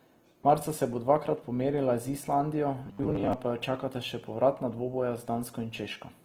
Marca se bo dvakrat pomerila z Islandijo, junija pa jo čakata še povratna dvoboja z Dansko in Češko.